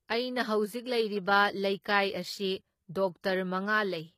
ꯑꯩꯅ ꯍꯧꯖꯤꯛ ꯂꯩꯔꯤꯕ ꯂꯩꯀꯥꯏ ꯑꯁꯤ ꯗꯣꯛꯇꯔ ꯃꯉꯥ ꯂꯩ꯫